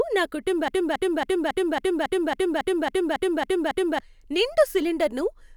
నా కుటుంబానికి నిండు సిలిండర్ను